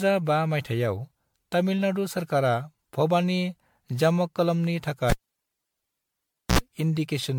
2005 मायथायाव, तमिलनाडु सोरकारा भवानी जामक्कलमनि थाखाय इनदिकेसननि